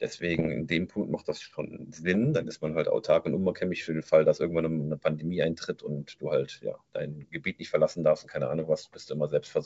Deswegen in dem Punkt macht das schon Sinn. Dann ist man halt autark und unumkömmlich für den Fall, dass irgendwann um eine Pandemie eintritt und du halt ja dein Gebiet nicht verlassen darfst und keine Ahnung was, bist du immer selbst